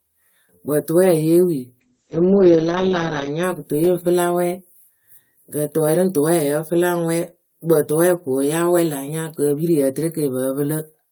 Kpǝǝtʊwɛɛ yée wi omoyǝ láa laarɨ anyaŋ kɨto yɨŋ fɨ la wɛ́ɛ.,Ŋkǝ tuwɛɛ rɨŋ tʊwɛɛ wǝ́ yǝ́ǝ fɨ la ŋ wɛ́ɛ, kpǝǝtʊwɛɛ ko wǝ́ yáa wɛ́ɛ lǎ anyaŋ kɨ e piri yɨ ǝ tɨnɨ kɨ yɨ pǝǝ pɨlɨ.